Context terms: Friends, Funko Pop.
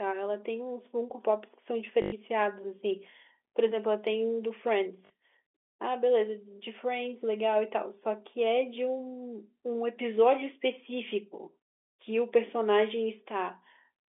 tá? Ela tem uns Funko Pops que são diferenciados, assim. Por exemplo, ela tem um do Friends. Ah, beleza, de Friends, legal e tal. Só que é de um, um episódio específico que o personagem está.